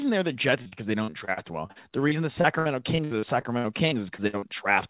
they're the Jets is because they don't draft well. The reason the Sacramento Kings are the Sacramento Kings is because they don't draft